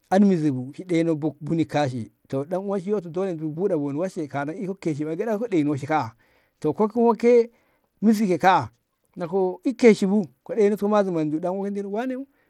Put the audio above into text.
an mizi bu to shi ɗeinok boni kashe to ɗan uwan shi yoto to dole buɗa boni wanshe ka na shi inok keshi ai gyaɗati ɗono shi kaa'a to kai kuma ke mijzi ke kaa'a ka ɗeinok ko mazi mandu ɗan uwanko ta wane